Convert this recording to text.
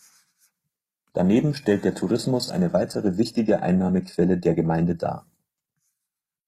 Daneben stellt der Tourismus eine weitere wichtige Einnahmequelle der Gemeinde dar.